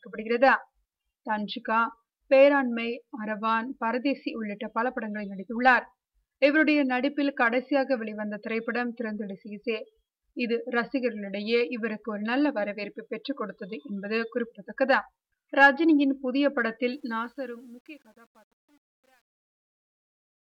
எதிர்பார்க்கப்படுகிறது தன்ஷிகா பேராண்மை அரவான் பரதேசி உள்ளிட்ட பல படங்களில் நடித்துள்ளார் இவருடைய நடிப்பில் கடைசியாக வெளிவந்த திரைப்படம் திறந்தடி சிகிச்சை இது ரசிகர்களிடையே இவருக்கு ஒரு நல்ல வரவேற்பு பெற்றுக் கொடுத்தது என்பது குறிப்பிடத்தக்கதா ரஜினியின் புதிய படத்தில் நாசரும் முக்கிய கதாபாத்திரத்தில் நடிக்கிறார் கலைப்புலி தானு